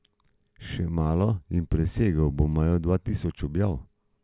Še malo in presegel bo mejo dva tisoč objav.